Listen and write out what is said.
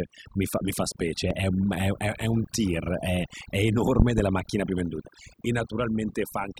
mi fa, mi fa spaventare specie, è, è, è un tir, è, è, enorme della macchina più venduta. E naturalmente fa anche